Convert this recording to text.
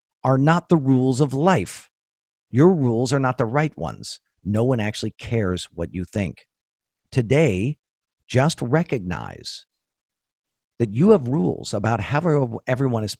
are not the rules of life. Your rules are not the right ones. No one actually cares what you think. Today, just recognize that you have rules about how everyone is